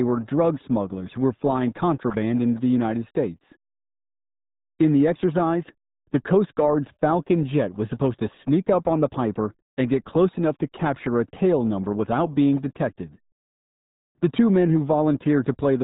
were drug smugglers who were flying contraband into the United States. In the exercise, the Coast Guard's Falcon jet was supposed to sneak up on the Piper and get close enough to capture a tail number without being detected. The two men who volunteered to play the